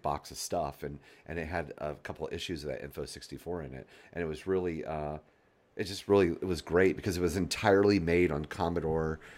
box of stuff, and and it had a couple of issues of that Info64 in it, and it was really, uh, it just really it was great because it was entirely made on Commodore